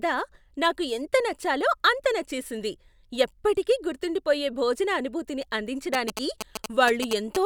నాకు ఎంత నచ్చాలో అంత నచ్చేసింది, ఎప్పటికీ గుర్తుండిపోయే భోజన అనుభూతిని అందించడానికి వాళ్ళు ఎంతో